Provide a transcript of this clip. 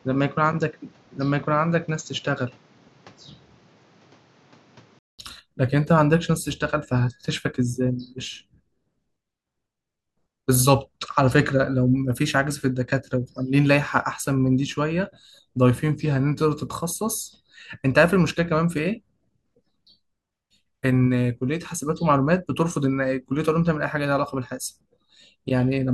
لما يكون عندك لما يكون عندك ناس تشتغل لكن انت ما عندكش ناس تشتغل فهتكتشفك ازاي مش بالظبط على فكرة لو مفيش عجز في الدكاترة وعاملين لائحة أحسن من دي شوية ضايفين فيها إن أنت تقدر تتخصص أنت عارف المشكلة كمان في إيه؟ إن كلية حاسبات ومعلومات بترفض إن كلية علوم تعمل أي حاجة ليها علاقة بالحاسب يعني